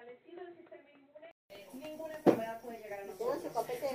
fortalecido el sistema inmune, ninguna enfermedad puede llegar a nosotros. es